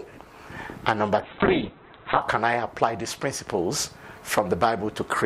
And number three, how can I apply these principles from the Bible to create